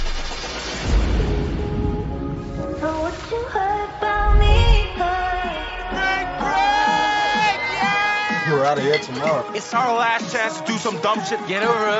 you are out of here tomorrow. It's our last chance to do some dumb shit. Get a room.